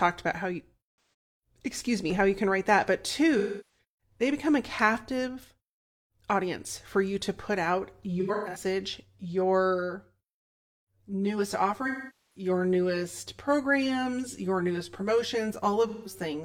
talked about how you, excuse me, how you can write that. But two, they become a captive audience for you to put out your message, your newest offerings, your newest programs, your newest promotions, all of things.